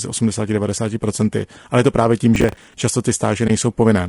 80 a 90 Ale je to právě tím, že často ty stáže nejsou povinné